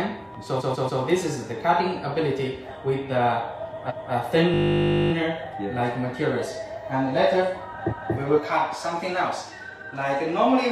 so this is the cutting ability with the uh, thinner yes. like materials and later we will cut something else like normally